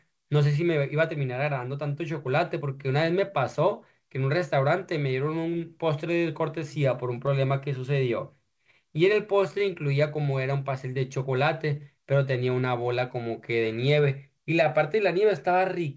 no sé si me iba a terminar agradando tanto chocolate porque una vez me pasó que en un restaurante me dieron un postre de cortesía por un problema que sucedió. Y en el postre incluía como era un pastel de chocolate, pero tenía una bola como que de nieve. Y la parte de la nieve estaba rica,